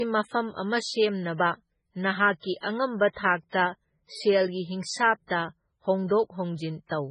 ꯃꯐꯝ ꯑꯃ ꯁꯦꯝꯅꯕ ꯅꯍꯥꯛꯀꯤ ꯑꯉꯝꯕ ꯊꯥꯛꯇ ꯁꯦꯜꯒꯤ ꯍꯤꯁꯥꯚꯇ ꯍꯣꯡꯗꯣꯛ ꯍꯣꯡꯖꯤꯟ ꯇꯧ꯫